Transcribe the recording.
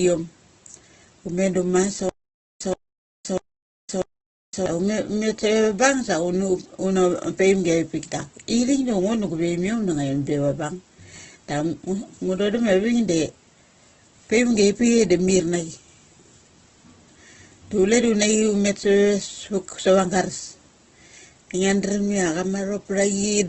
Um met da um mas sa Sa umet saveva bung sa una paimgi a pik. Dak ithik ngo du ngo vaimiom da nga ve bung. Da ang ngu don dum avik dai paimgi apik chiai da mir na chi. Da chule da una chi um met sa ve uk ang garas. Da ngia drum ia chamathop tha chi